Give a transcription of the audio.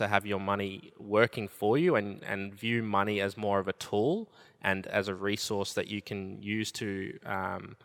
to have your money working for you and, and view money as more of a tool and as a resource that you can use to um,